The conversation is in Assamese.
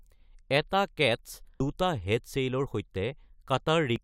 এটা কেটচ্ দুটা হেড ছেইলৰ সৈতে কাটাৰ-ৰিগড্